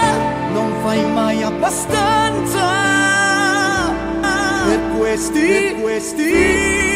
non fai mai abbastanza per questi figli,